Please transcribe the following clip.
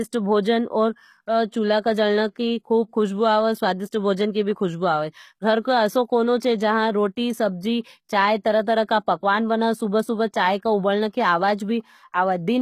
भोजन और चूल्हा का जलना की खुब खुशबू आवाई, स्वादिस्ट भोजन की भी खुशबू आवाई। चूला का जलना की खुजबू आवाई, स्वादिस्ट भोजन के भी खुजबू आवाई। गरक असो कोनो चे जहां रोटी, सबजी, चाय तरह तरह का पकवान बना, सुबसुब चाय का उबलन के आवाज भी आवाई।